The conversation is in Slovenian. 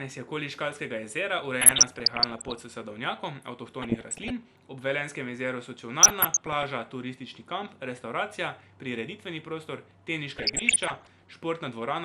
je okoli Škalskega jezera urejena sprehajalna pot s sadovnjakom avtohtonih rastlin, ob Velenjskem jezeru so čolnarna, plaža, turistični kamp, restavracija, prireditveni prostor, teniška igrišča, športna dvorana